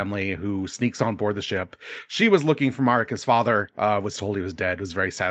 family, who sneaks on board the ship. She was looking for Marika's father, uh, was told he was dead, was very sad. I